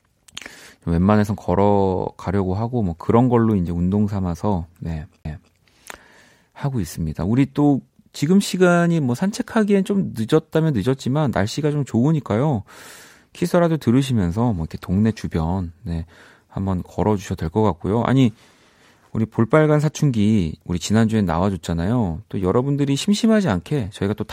웬만해선 걸어 가려고 하고 뭐 그런 걸로 이제 운동 삼아서 네. 하고 있습니다. 우리 또 지금 시간이 뭐 산책하기엔 좀 늦었다면 늦었지만 날씨가 좀 좋으니까요. 키스라도 들으시면서 뭐 이렇게 동네 주변 네, 한번 걸어 주셔도 될 것 같고요. 아니 우리 볼빨간 사춘기 우리 지난주에 나와줬잖아요. 또 여러분들이 심심하지 않게 저희가 또